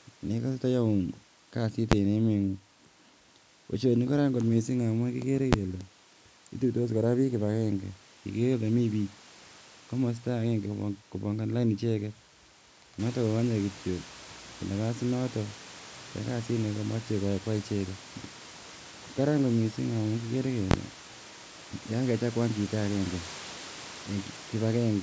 nekose tayoun kasit en emengung. Boishoni KO Karan missing ngamun kikere kele ituitos biik kibagenge ikere Ile mii bik komosto agenge kobongoni lain icheket Norton kokonye kityok Napa's inoton eng kasit nekomoche koyai icheget. Karan kot missing ngamun kikere Kele yon kakechaguan chito agenge,